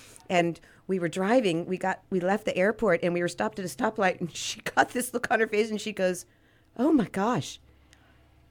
and we were driving we got we left the airport and we were stopped at a stoplight and she got this look on her face and she goes oh my gosh